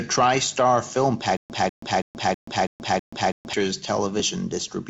Tri-Star film packages Pictures Television